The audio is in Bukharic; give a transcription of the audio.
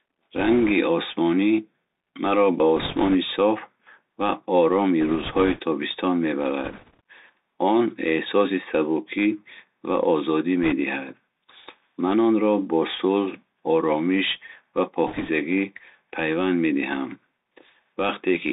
Ранги осмонӣ маро ба осмони соф ва ороми рӯзҳои тобистон мебарад. Он эҳсоси сабукӣ ва озодӣ медиҳад. Ман онро бо сулҳ, оромиш ва покизагӣ пайванд медиҳам. Вақте ки